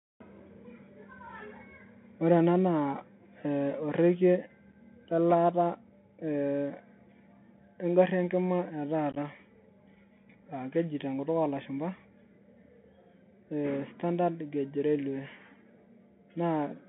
Ore ena naa orege lelaata ee e engarienkima etaata, keju tenkutuk olashumba standard gauge railway naa